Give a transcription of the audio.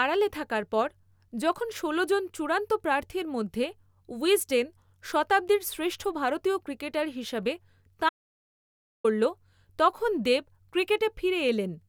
আড়ালে থাকার পর, যখন ষোলো জন চূড়ান্ত প্রার্থীর মধ্যে উইজডেন শতাব্দীর শ্রেষ্ঠ ভারতীয় ক্রিকেটার হিসাবে তাঁর করল, তখন দেব ক্রিকেটে ফিরে এলেন ।